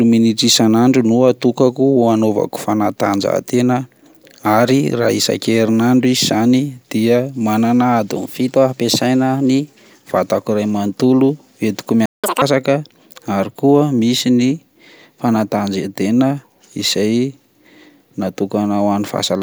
minitra isan'andro no antokako hanavako fanatanjahantena ary raha isan-kerinandro izy zany de manana andin'ny fito ah ampiasaina ny vatako iray manotolo ho entiko mihazakazaka ary koa misy ny fanatanjahantena izay natokana ho any